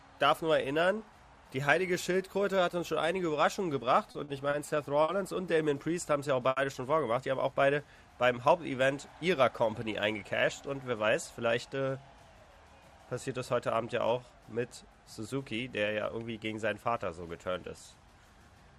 darf nur erinnern, die heilige Schildkröte hat uns schon einige Überraschungen gebracht. Und ich meine, Seth Rollins und Damien Priest haben es ja auch beide schon vorgemacht. Die haben auch beide beim Hauptevent ihrer Company eingecashed. Und wer weiß, vielleicht äh, passiert das heute Abend ja auch mit Suzuki, der ja irgendwie gegen seinen Vater so geturnt ist.